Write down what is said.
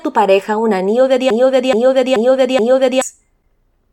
tu pareja un anillo de